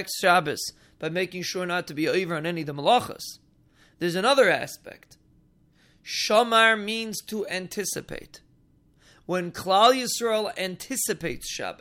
Shabbos by making sure not to be over on any of the malachas, there's another aspect. Shamar means to anticipate. When Klal Yisrael anticipates Shabbos,